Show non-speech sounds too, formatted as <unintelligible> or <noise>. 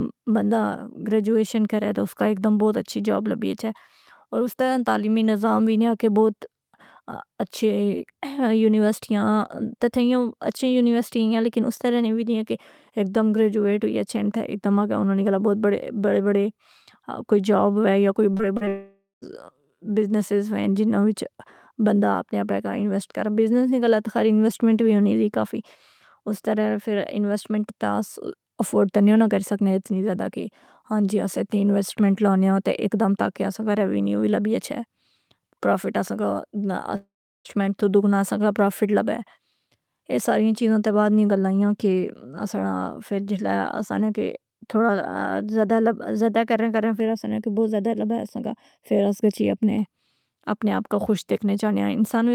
بندہ گریجویشن کرے تہ اس کا ایک دم بہت اچھی جوب لبی اچھے۔ اور اس طرح تعلیمی نظام وی نئی ہے کہ بہت اچھے یونیورسٹیاں تا تھیوں اچھے یونیورسٹیاں ہیاں لیکن اس طرح نی وی نئی آ کہ ایک دم گریجویٹ ہوئی اچھے <unintelligible> اناں نے گلا بہت بڑے، بڑے بڑے کوئی جاب ہے یا کوئی بڑے بڑے بزنسز ویں جناں وچ بندہ اپنے آپے کا انویسٹ کرا۔ بزنس نی کلا تہ انویسٹمنٹ وی ہونی کافی۔ اس طرح فرانویسٹمنٹ تاں افورڈ ت نیو نہ کری سکںے اتنی زیادہ کہ ہاں جی اسے تی انویسٹمنٹ لانے آں تہ ایک دم تاکہ اسے ریونیو بھی لبی اچھے، پروفٹ آساں کا انویسٹمنٹ تو دوگنا آساں کی پروفٹ لبے۔ اے ساریاں چیزاں تہ بعد نیاں گلائیاں کہ اساڑا فر جسلہ آساں اخنا کی تھوڑا زیادہ کرنے کریں فر آساں نی اکھاں کہ بہت زیادہ لبے اساں کا۔ فر اس گچھی اپنے آپ کا خوش دیکھنے چاہنے آں۔ انسان